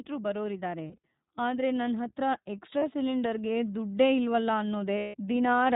ಬರೋರಿದಾರೆ, ಆದ್ರೆ ನನ್ಹತ್ರ ಎಕ್ಸ್ಟ್ರಾ ಸಿಲಿಂಡರ್‌ಗೆ ದುಡ್ಡೇ ಇಲ್ವಲ್ಲ ಅನ್ನೋದೇ ದಿನಾ